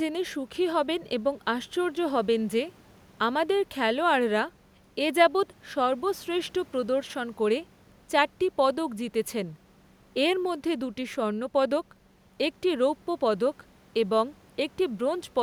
জেনে সুখী হবেন এবং আশ্চর্য হবেন যে, আমাদের খেলোয়াড়রা এ যাবৎ সর্বশ্রেষ্ঠ প্রদর্শন করে চারটি পদক জিতেছেন; এর মধ্যে দুটি স্বর্ণপদক, একটি রৌপ্য পদক এবং একটি ব্রোঞ্জ